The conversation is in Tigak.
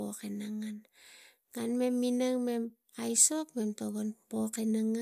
pok ina ngen gan mem minang, mem aisok pal pok ina